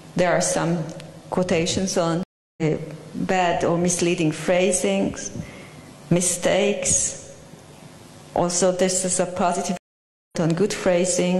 there are some quotations on uh, bad or misleading phrasings, mistakes. Also, this is a positive on good phrasing,